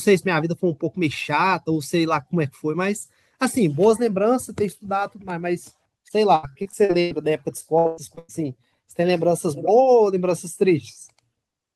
sei se minha vida foi um pouco meio chata, ou sei lá como é que foi, mas assim, boas lembranças, ter estudado e tudo mais, mas sei lá, o que que você lembra da época de escola, essas coisas assim? Você tem lembranças boas ou lembranças tristes?